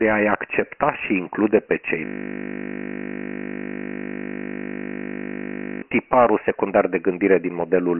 de a-i accepta și include pe ceilalți, tiparul secundar de gândire din modelul